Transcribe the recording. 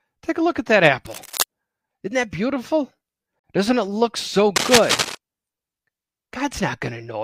take a look at that apple. Isn't that beautiful? Doesn't it look so good? God's not going to know